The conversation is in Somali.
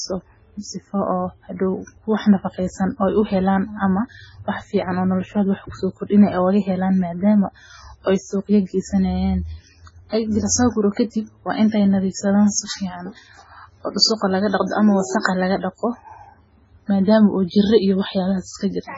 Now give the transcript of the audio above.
diso sifo oo wax nafaqeysan aay u helaan ama wax fican nolashoda soo kordinayo ay ugahelaan madama oo suga geysanayan ega lasoguru kadib waa inta nadhifsadhan ay dusug laga daqo madama oo jiira iyo wax kale isga